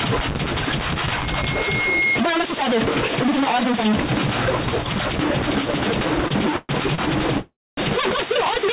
不要乱说话的，你别给我乱说。我告诉你，我也是被